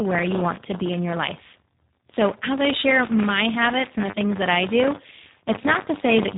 where you want to be in your life. So, as I share my habits and the things that I do, it's not to say that